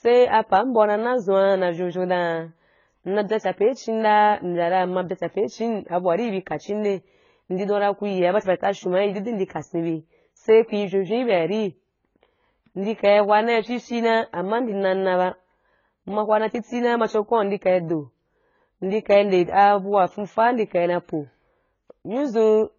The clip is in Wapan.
Sai apa mba nana zua na vyou vyou dom’a nna bgaa chepei chim ndaa mbya ra mma byaa chepe i chín abua ri i bi ka chím nde ndi dan u ra ku yia ba a chepe wa tashumaa i yi denden i ka sen bi saí ku í vyou vyou i be ri ndí ka i hwa naí vyii vyii na ama ndi nanna ba mma hwa titi na ma cho kwau ndi kai do ndi ka i nde a bua fuufa ndi ka na po nyo zun